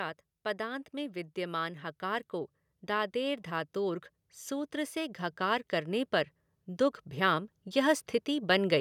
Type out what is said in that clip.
पदान्त में विद्यमान हकार को दादेर्धातोर्घः सूत्र से घकार करने पर दुघ् भ्याम् यह स्थिति बन गई।